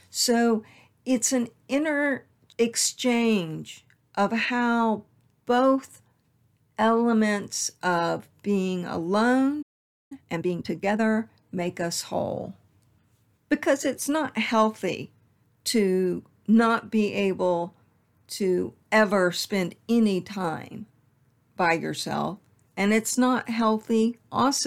So it's an inner exchange of how both elements of being alone and being together make us whole. Because it's not healthy to not be able to ever spend any time by yourself and it's not healthy also